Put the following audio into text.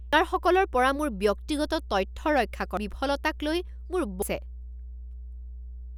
হেকাৰসকলৰ পৰা মোৰ ব্যক্তিগত তথ্য ৰক্ষা বিফলতাকলৈ মোৰ উঠিছে।